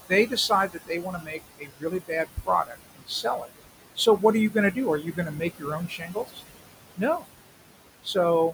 they decide that they want to make a really bad product and sell it, so what are you going to do? Are you going to make your own shingles? No. So,